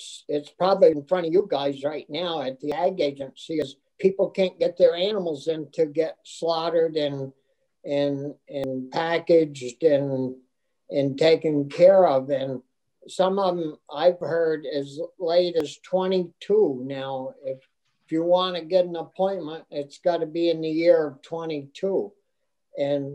it's it's probably in front of you guys right now at the ag agency is people can't get their animals in to get slaughtered and and and packaged and and taken care of. And some of them I've heard as late as 22 now. If, if you want to get an appointment, it's got to be in the year of 22. And